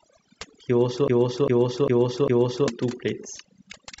he also two plates